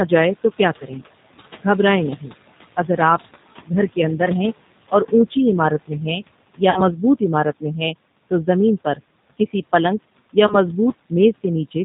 آجائے تو کیا کریں؟ گھبرائیں نہیں اگر آپ گھر کے اندر ہیں اوراونچی عمارت میں ہیں یا مضبوط عمارت میں ہیں تو زمین پر کسی پلنگ یا مضبوط میز کےنیچے